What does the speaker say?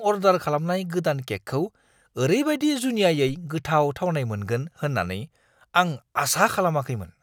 Order खालामनाय गोदान केकखौ ओरैबादि जुनियायै गोथाव थावनाय मोनगोन होननानै आं आसा खालामाखैमोन।